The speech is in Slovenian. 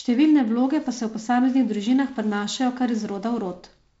Številne vloge pa se v posameznih družinah prenašajo kar iz roda v rod.